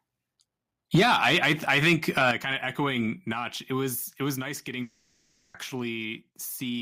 yeah, I I, I think uh, kind of echoing Notch, it was it was nice getting actually see